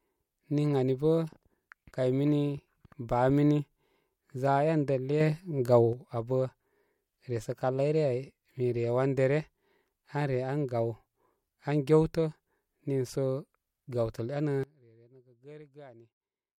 Niyari bə kay mini, baamimi, za en dəl iyə gaw abə re sə kuzhai ryəai, min re wan dəre an re an gaw an gewtə niŋsə gawtə enə re renəgə gərigə ani